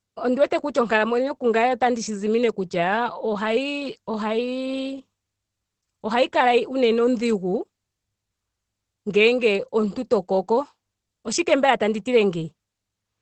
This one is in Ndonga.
ondi wete kutya onkalamwenyo kungame otandi shi zimine kutya ohayi ohayi ohayi ohayi kala unene ondhigu ngele omuntu to koko. omolwashike mbela tandi tile